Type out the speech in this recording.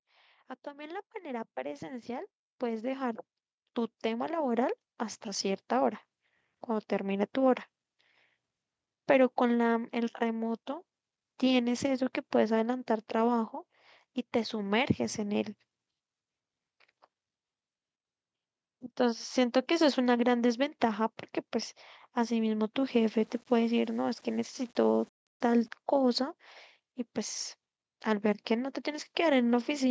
A También la manera presencial, puedes dejar tu tema laboral hasta cierta hora, cuando termine tu hora pero con la, el remoto tienes eso que puedes adelantar trabajo y te sumerges en él. Entonces, siento que eso es una gran desventaja porque pues asimismo tu jefe te puede decir, no, es que necesito tal cosa y pues al ver que no te tienes que quedar en la oficina,